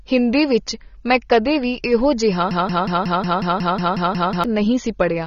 ਹਿੰਦੀ ਵਿਚ ਮੈਂ ਕਦੇ ਵੀ ਇਹੋ ਜਿਹਾ ਨਹੀਂ ਸੀ ਪੜ੍ਹਿਆ.